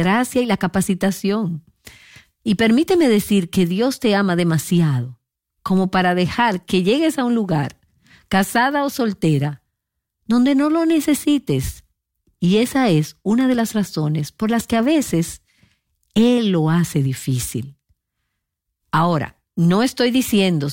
gracia y la capacitación. Y permíteme decir que Dios te ama demasiado como para dejar que llegues a un lugar, casada o soltera, donde no lo necesites. Y esa es una de las razones por las que a veces Él lo hace difícil. Ahora, no estoy diciendo